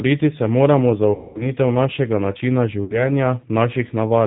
Boriti se moramo za ohranitev našega načina življenja, naših navad!